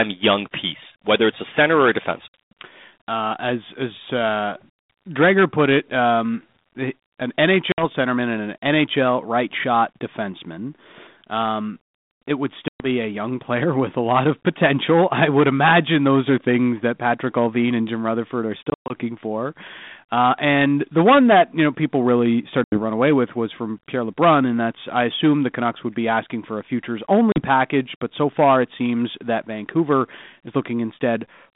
young piece, whether it's a center or a defenseman. Uh, as as uh, Dreger put it. Um an NHL centerman and an NHL right shot defenseman. Um, it would still be a young player with a lot of potential. I would imagine those are things that Patrik Allvin and Jim Rutherford are still looking for. Uh, and the one that you know people really started run away with was from Pierre LeBrun, and that's I assume the Canucks would be asking for a futures only package, but so far it seems that Vancouver is looking instead